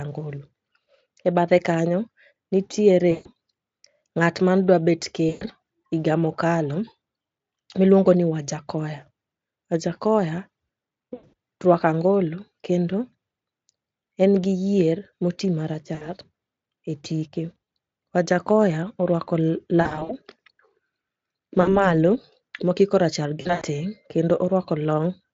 angolo. E bathe kanyo, nitiere ng'at mane dwa bet ker higa mokalo miluongo ni Wajakhoya, Wajakhoya orwako angolo kendo en gi yier moti marachar e tike. Wajakhoya orwako law mamalo mokiko rachar gi raetng'; kendo orwako long